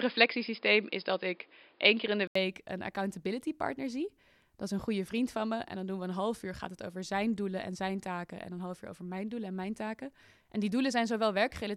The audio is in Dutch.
reflectiesysteem, is dat ik één keer in de week een accountability partner zie. Dat is een goede vriend van me. En dan doen we een half uur gaat het over zijn doelen en zijn taken. En een half uur over mijn doelen en mijn taken. En die doelen zijn zowel werkgerelateerd